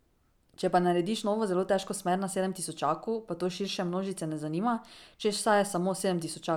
Če pa narediš novo zelo težko smer na sedemtisočaku, pa to širše množice ne zanima, češ saj je samo sedemtisočak.